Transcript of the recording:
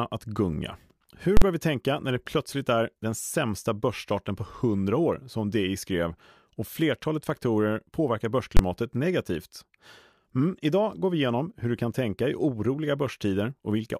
att gunga. Hur bör vi tänka när det plötsligt är den sämsta börsstarten på 100 år, som DI skrev, och flertalet faktorer påverkar börsklimatet negativt? Mm, idag går vi igenom hur du kan tänka i oroliga börstider och vilka